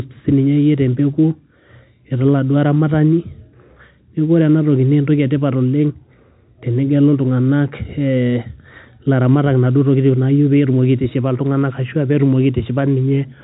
sininye iyie tempeku ira oladuo aramatani neeku ore enatoki naa entoki etipat oleng tenegelu iltung'anak eh, ilaramatak inaduo tokitin nayieu petumoki aitishipa iltung'anak ashua petumoki aitishipa ninye